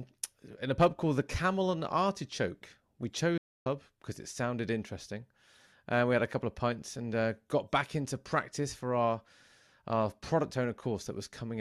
in a pub called the Camel and Artichoke. We chose pub because it sounded interesting. Uh, we had a couple of pints and uh, got back into practice for our our product owner course that was coming